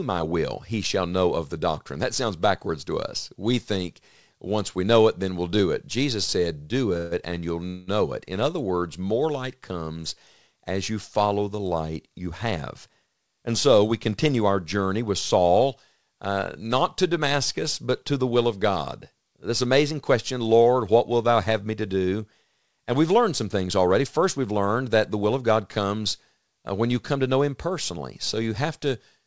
my will, he shall know of the doctrine. That sounds backwards to us. We think once we know it, then we'll do it. Jesus said, Do it and you'll know it. In other words, more light comes as you follow the light you have. And so we continue our journey with Saul, uh, not to Damascus, but to the will of God. This amazing question, Lord, what will thou have me to do? And we've learned some things already. First, we've learned that the will of God comes uh, when you come to know Him personally. So you have to